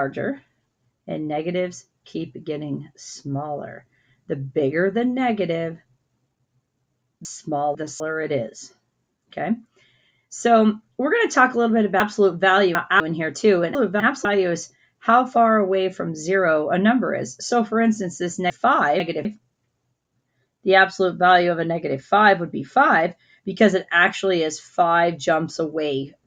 larger and negatives keep getting smaller. The bigger the negative, the smaller it is. Okay. So we're going to talk a little bit about absolute value in here too. And absolute value is how far away from zero a number is. So for instance, this negative five, the absolute value of a negative five would be five because it actually is five jumps away